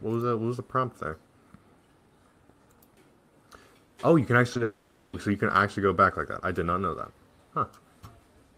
what was that what was the prompt there? Oh, you can actually so you can actually go back like that. I did not know that. Huh.